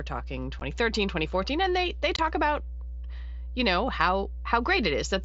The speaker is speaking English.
talking 2013, 2014, and they they talk about you know how how great it is that